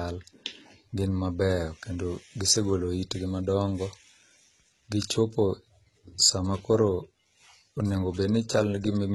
chal. Gin maber, kendo gisegolo it gi madongo, gichopo sama koro onego bed ni chal gima